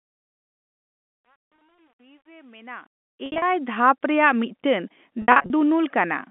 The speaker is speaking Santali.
ᱛᱷᱚᱢᱢᱟᱱᱠᱩᱛᱷᱩ ᱫᱟᱜᱫᱩᱱᱩᱞ ᱵᱤᱨ ᱨᱮ ᱢᱮᱱᱟᱜ ᱮᱭᱟᱜ ᱫᱷᱟᱯ ᱨᱮᱭᱟᱜ ᱢᱤᱫᱴᱟᱝ ᱫᱟᱜᱫᱩᱱᱩᱞ ᱠᱟᱱᱟ ᱾